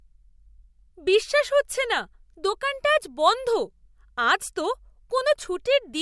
বিশ্বাস হচ্ছে না দোকানটা আজ বন্ধ! আজ তো কোনো ছুটির